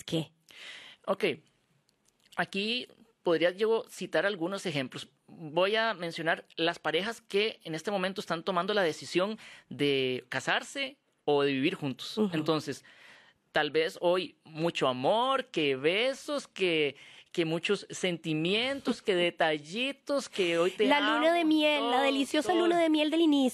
que. Ok, aquí podría yo citar algunos ejemplos. Voy a mencionar las parejas que en este momento están tomando la decisión de casarse o de vivir juntos. Entonces, tal vez hoy mucho amor, que besos, que, que muchos sentimientos, que detallitos, que hoy te... La luna de miel, la deliciosa luna de miel del inicio.